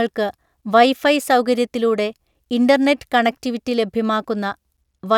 wifi സൗകര്യത്തിലൂടെഇന്റര്നെറ്റ്കണക്ടിവിറ്റി ലഭ്യമാക്കുന്ന